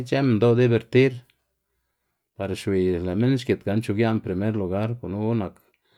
ic̲h̲ë minndo' dibertir para xwiy lë' minn xgit gan chu gia'n primer lugar, gunu nak